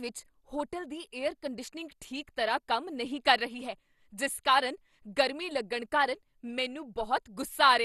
ਵਿੱਚ ਹੋਟਲ ਦੀ air conditioning ਠੀਕ ਤਰ੍ਹਾਂ ਕੰਮ ਨਹੀਂ ਕਰ ਰਹੀ ਹੈ ਜਿਸ ਕਾਰਨ ਗਰਮੀ ਲੱਗਣ ਕਾਰਨ ਮੈਨੂੰ ਬਹੁਤ ਗੁੱਸਾ ਆ